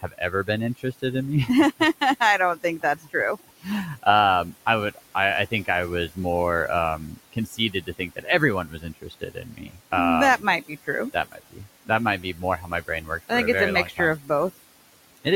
have ever been interested in me. I don't think that's true. Um, I would. I, I, think I was more um, conceited to think that everyone was interested in me. Um, that might be true. That might be. That might be more how my brain worked. I think a it's a mixture of both. It